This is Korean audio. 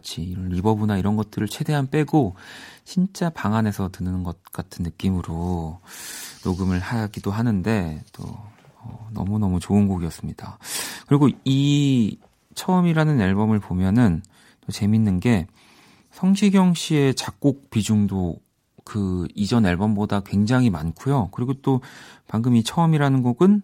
같이 이런 리버브나 이런 것들을 최대한 빼고 진짜 방 안에서 듣는 것 같은 느낌으로 녹음을 하기도 하는데 또 어, 너무너무 좋은 곡이었습니다. 그리고 이 처음이라는 앨범을 보면은 또 재밌는 게 성시경 씨의 작곡 비중도 그 이전 앨범보다 굉장히 많고요. 그리고 또 방금 이 처음이라는 곡은